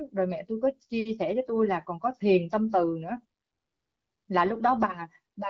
rồi mẹ tôi có chia sẻ cho tôi là còn có thiền tâm từ nữa. Là lúc đó bà bà